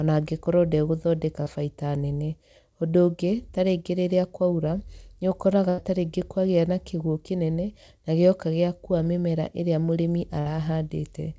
ona angĩkorwo ndegũthondeka baita nene. Ũndũ ũngĩ, tarĩngĩ rĩrĩa kwaura, nĩ ũkoraga tarĩngĩ kwagĩa na kĩguũ kĩnene, na gĩoka gĩakuua mĩmera ĩrĩa mũrĩmi arahandĩte.